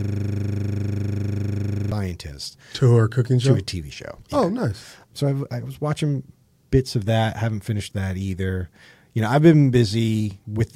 scientist to her cooking show to a TV show. Oh, yeah. Oh, nice. So I've, I was watching bits of that. Haven't finished that either. You know, I've been busy with